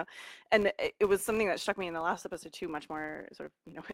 and it, it was something that struck me in the last episode too much more sort of you know